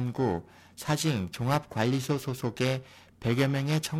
바오안구 사징 종합관리소 소속의 100여 명의